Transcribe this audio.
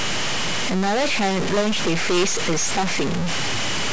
another challenge they faced is staffing